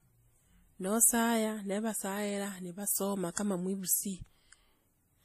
No osaya nebasaila nebasoma kama muibusi